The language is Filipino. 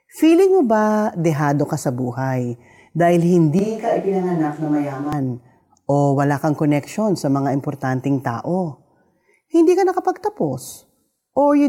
Feeling mo ba dehado ka sa buhay dahil hindi ka ipinanganak na mayaman o wala kang connection sa mga importanteng tao? Hindi ka nakapagtapos or you